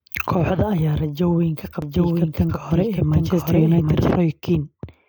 Kooxda ayaa rajo weyn ka qabtay kabtankii hore ee Manchester United Roy Keane.